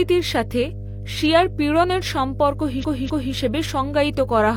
সাথে শিয়ার পীড়নের সম্পর্ক হিসেবে সংজ্ঞায়িত করা